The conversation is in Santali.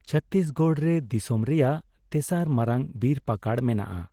ᱪᱷᱚᱛᱛᱨᱤᱥᱜᱚᱲ ᱨᱮ ᱫᱤᱥᱚᱢ ᱨᱮᱭᱟᱜ ᱛᱮᱥᱟᱨ ᱢᱟᱨᱟᱝ ᱵᱤᱨᱼᱯᱟᱠᱟᱲ ᱢᱮᱱᱟᱜᱼᱟ ᱾